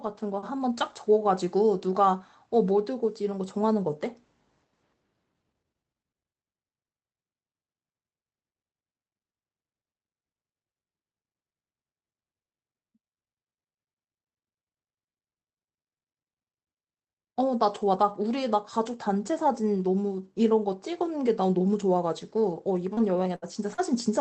같은 거 한번 쫙 적어가지고, 누가, 어, 뭐 들고 오지 이런 거 정하는 거 어때? 어, 나 좋아. 나, 우리, 나 가족 단체 사진 너무, 이런 거 찍은 게 나 너무 좋아가지고, 어, 이번 여행에 나 진짜 사진 진짜